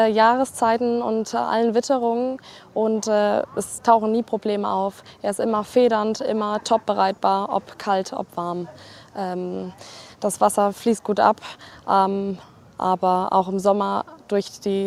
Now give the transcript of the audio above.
Jahreszeiten und äh, allen Witterungen und äh, es tauchen nie Probleme auf. Er ist immer federnd, immer top bereitbar, ob kalt, ob warm. Ähm, das Wasser fließt gut ab, ähm, aber auch im Sommer durch die